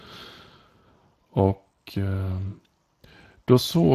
Och eh, då såg